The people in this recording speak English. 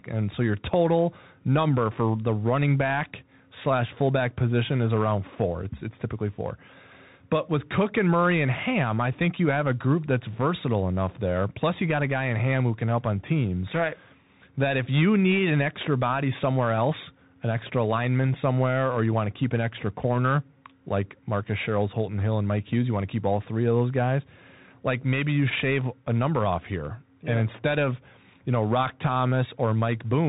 And so your total number for the running back slash fullback position is around four. It's it's typically four. But with Cook and Murray and Ham, I think you have a group that's versatile enough there. Plus, you got a guy in Ham who can help on teams. Right. That if you need an extra body somewhere else, an extra lineman somewhere, or you want to keep an extra corner, like Marcus Sherels, Holton Hill, and Mike Hughes, you want to keep all three of those guys like maybe you shave a number off here. Yeah. And instead of, you know, Roc Thomas or Mike